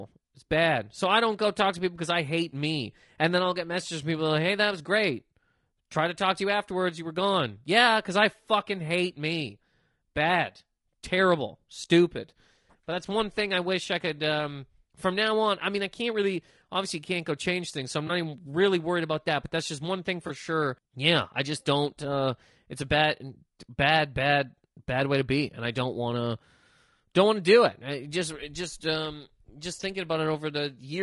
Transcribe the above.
it's bad so i don't go talk to people because i hate me and then i'll get messages from people like hey that was great try to talk to you afterwards you were gone yeah because i fucking hate me bad terrible stupid but that's one thing i wish i could um, from now on, I mean, I can't really, obviously, can't go change things, so I'm not even really worried about that. But that's just one thing for sure. Yeah, I just don't. Uh, it's a bad, bad, bad, bad way to be, and I don't want to, don't want to do it. I just, just, um, just thinking about it over the years